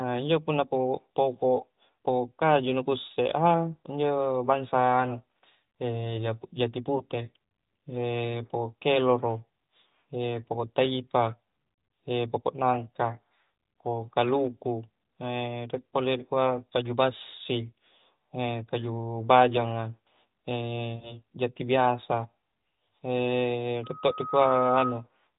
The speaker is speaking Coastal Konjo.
injo pokok-pokok kaju nukusse a, injo bangsa anu jati pute, pokok keloro pokok taipa pokok nangka pokok kaluku, riek pole rikua kaju bassi, kaju bajang a, jati biasa, riek todo rikua anu